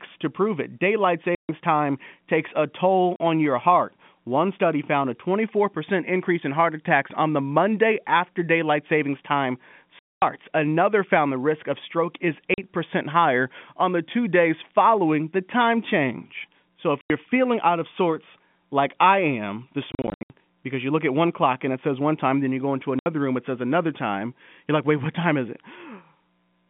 to prove it. Daylight savings time takes a toll on your heart. One study found a 24% increase in heart attacks on the Monday after daylight savings time starts. Another found the risk of stroke is 8% higher on the two days following the time change. So if you're feeling out of sorts like I am this morning, because you look at one clock and it says one time, then you go into another room, it says another time, you're like, wait, what time is it?